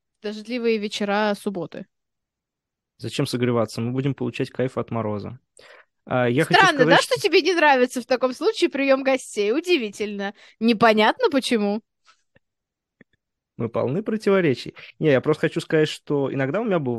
дождливые вечера субботы. Зачем согреваться? Мы будем получать кайф от мороза. А, я Странно, сказать, да, что... что тебе не нравится в таком случае прием гостей? Удивительно. Непонятно почему. Мы полны противоречий. Не, я просто хочу сказать, что иногда у меня